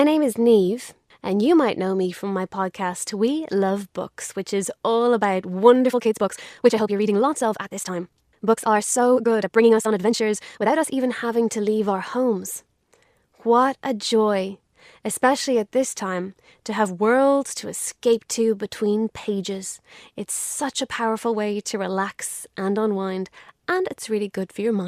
name is Neve, and you might know me from my podcast We Love Books, which is all about wonderful kids' books, which I hope you're reading lots of at this time. Books are so good at bringing us on adventures without us even having to leave our homes. What a joy, especially at this time to have worlds to escape to between pages. It's such a powerful way to relax and unwind, and it's really good for your